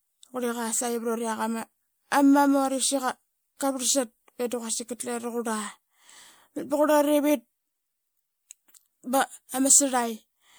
Qurliqa saqi vruriaqa ma amam ut i qa vrlsat be da quasik katle raqurla. De bo qurlurivit ba ama srlai,